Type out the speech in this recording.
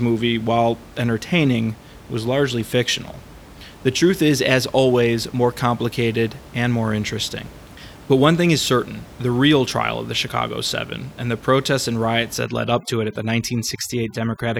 movie, while entertaining, was largely fictional. The truth is, as always, more complicated and more interesting. But one thing is certain the real trial of the Chicago Seven and the protests and riots that led up to it at the 1968 Democratic